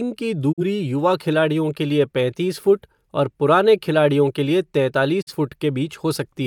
की दूरी युवा खिलाड़ियों के लिए पैंतीस फुट और पुराने खिलाड़ियों के लिए तैंतालीस फुट के बीच हो सकती